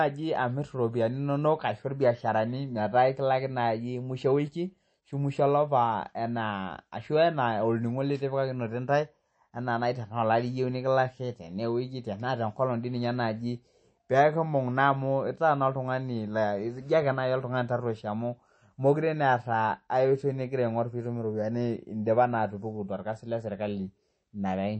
naaji amir iropiyiani inonok aisho ilbiasharani metaa ekilaki naaji musho ewiki ashu musho elapa enaa ashu enaaa olning'o nitipakinote intae anaa te ilari iyeu nilikilaki tana te nkolong dei ninye naaji peekimbung' naa amu itaa naa iltungani naa ipijake ltungani tarueshi amu mekure naa eata aioitoi nigira aing'or piitum iropiyiani indipa naa atupuk te ilkasi le sirkali metaa